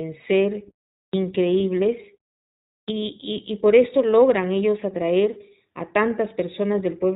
convencer increíbles y, y, por esto logran ellos atraer a tantas personas del pueblo